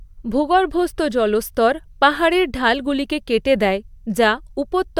ভূগর্ভস্থ জলস্তর পাহাড়ের ঢালগুলিকে কেটে দেয়, যা উপত্যকায়